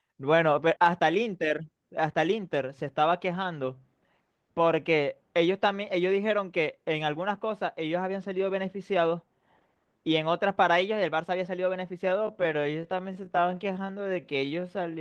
Bueno, pe- hasta el Inter, hasta el Inter se estaba quejando porque ellos también, ellos dijeron que en algunas cosas ellos habían salido beneficiados y en otras para ellos el Barça había salido beneficiado, pero ellos también se estaban quejando de que ellos